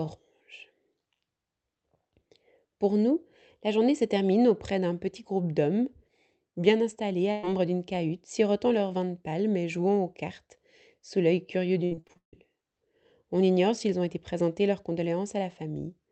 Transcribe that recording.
orange. Pour nous, la journée se termine auprès d'un petit groupe d'hommes, bien installés à l'ombre d'une cahute, sirotant leurs vins de palme et jouant aux cartes sous l'œil curieux d'une poule. On ignore s'ils ont été présentés leurs condoléances à la famille.